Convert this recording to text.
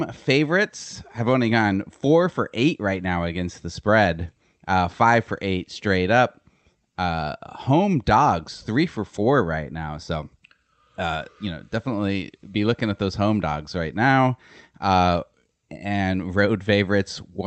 favorites have only gone four for eight right now against the spread, uh, five for eight straight up. Uh, home dogs three for four right now. So, uh, you know, definitely be looking at those home dogs right now. Uh, and road favorites